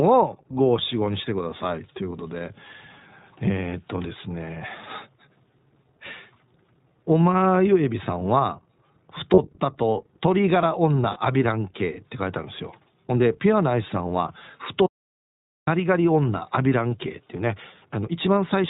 を五四、五にしてくださいということでえー、っとですねおまゆえびさんは太ったと鶏ガラ女アビラン系って書いてあるんですよほんでピュアナイスさんは太ガリガリ女アビラン系っていうねあの一番最